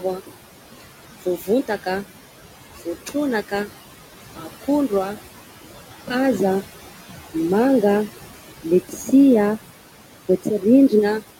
vovontako, vôtronaka, akondro, paza, manga, ledsy, vôtsirindrina